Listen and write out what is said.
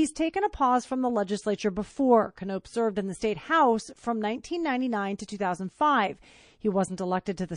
He's taken a pause from the legislature before. Knopp served in the state house from 1999 to 2005. He wasn't elected to the